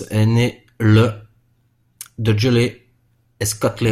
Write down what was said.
est né le de Julie et Scott